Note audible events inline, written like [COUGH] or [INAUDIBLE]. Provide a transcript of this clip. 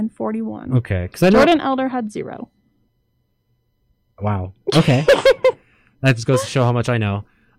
Okay, because I know Jordan Elder had zero. Wow. [LAUGHS] Okay. that just goes to show how much I know.